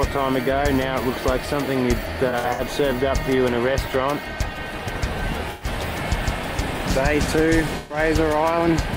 time ago. Now it looks like something you'd uh, have served up to you in a restaurant. Day two, Fraser Island.